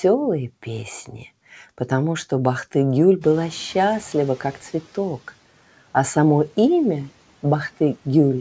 веселые песни, потому что Бахтыгюль была счастлива, как цветок, а само имя Бахтыгюль